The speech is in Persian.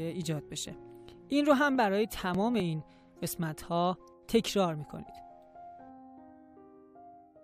ایجاد بشه این رو هم برای تمام این قسمت ها تکرار میکنید